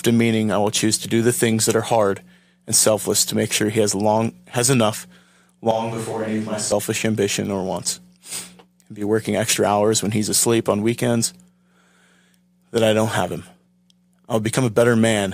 meaning I will choose to do the things that are hard and selfless to make sure he has long has enough long before any of my selfish ambition or wants. I'd be working extra hours when he's asleep on weekends that I don't have him. I'll become a better man.